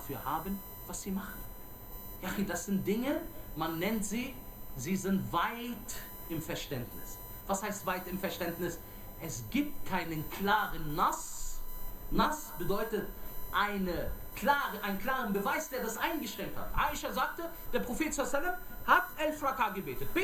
dafür haben, was sie machen. Ja, das sind Dinge, man nennt sie, sie sind weit im Verständnis. Was heißt weit im Verständnis? Es gibt keinen klaren Nass. Nass bedeutet eine klare, einen klaren Beweis, der das eingeschränkt hat. Aisha sagte, der Prophet hat El-Fraka gebetet.